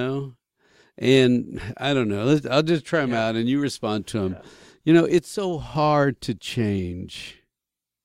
know, and I don't know. Let's, I'll just try them yeah. out, and you respond to them. Yeah. You know, it's so hard to change.